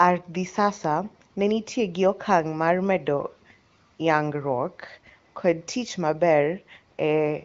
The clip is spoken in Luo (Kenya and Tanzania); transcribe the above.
ArdhiSasa ne nitie g okang' mar medo yangruok kod tich maber e